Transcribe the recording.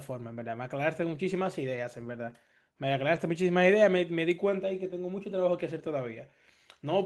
forma, en verdad. Me aclaraste muchísimas ideas, en verdad. Me aclaraste muchísimas ideas, me, me di cuenta ahí que tengo mucho trabajo que hacer todavía. No,